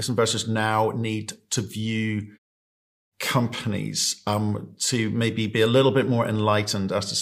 as investors now need to view companies um, to maybe be a little bit more enlightened as to